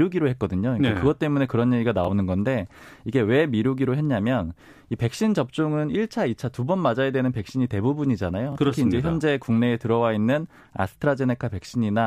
미루기로 했거든요. 그러니까 네. 그것 때문에 그런 얘기가 나오는 건데 이게 왜 미루기로 했냐면 이 백신 접종은 1차, 2차 두 번 맞아야 되는 백신이 대부분이잖아요. 그렇습니다. 특히 이제 현재 국내에 들어와 있는 아스트라제네카 백신이나